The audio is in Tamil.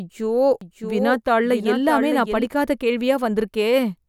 ஐயோ! வினாத்தாள்ல எல்லாமே நான் படிக்காத கேள்வியாக வந்திருக்கே